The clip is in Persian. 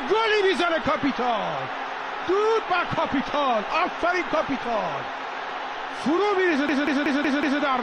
گلی میزنه کاپیتان دود بر کاپیتان آفرین کاپیتان فرو میریزه